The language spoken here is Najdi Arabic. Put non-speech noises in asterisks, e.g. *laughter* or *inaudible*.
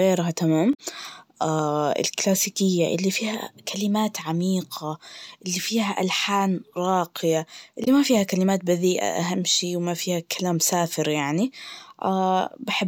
وغيرها, تمام؟ *hesitation* الكلاسيكية اللي فيه كلمات عميقة, اللي فيها ألحان راقية, اللي ما فيها كلمات بذيئة أهم شي, وما فيه كلام سافر يعني, *hesitation*